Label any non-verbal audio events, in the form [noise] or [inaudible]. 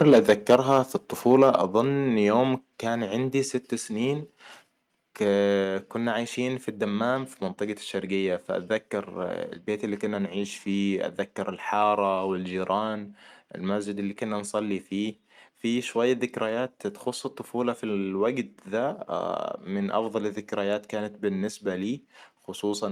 اللي أتذكرها في الطفولة أظن يوم كان عندي ست سنين كنا عايشين في الدمام في منطقة الشرقية فأتذكر البيت اللي كنا نعيش فيه أتذكر الحارة أوالجيران المسجد اللي كنا نصلي فيه فيه شوية ذكريات تخص الطفولة فالوقت ذا [hesitation] من افضل الذكريات كانت بالنسبة لي خصوصاً